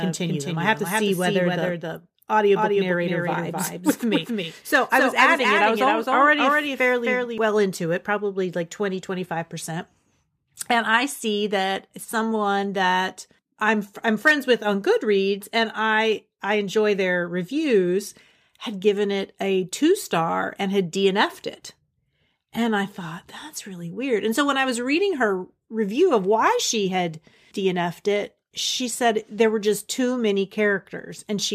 to continue them. I have to see whether the audiobook narrator vibes with me. So I was adding it. I was already fairly well into it, probably like 20, 25%. And I see that someone that I'm, I'm friends with on Goodreads and I, I enjoy their reviews had given it a two star and had DNF'd it. And I thought, that's really weird. And so when I was reading her review of why she had DNF'd it, she said there were just too many characters and she